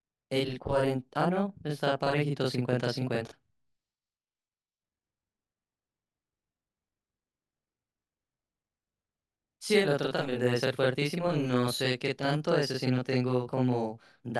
El 40, ah, no, está parejito cincuenta-cincuenta. Sí, el otro también debe ser fuertísimo, no sé qué tanto, ese sí no tengo como